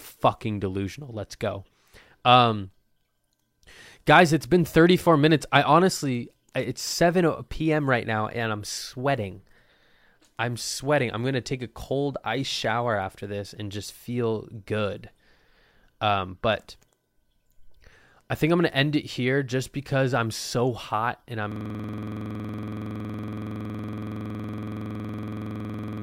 fucking delusional. Let's go. Um. Guys, it's been 34 minutes. I honestly, it's 7 p.m. right now, and I'm sweating. I'm sweating. I'm gonna take a cold ice shower after this and just feel good. Um, but I think I'm gonna end it here just because I'm so hot and I'm